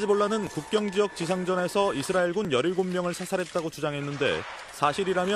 헤즈볼라는 국경 지역 지상전에서 이스라엘군 17명을 사살했다고 주장했는데 사실이라면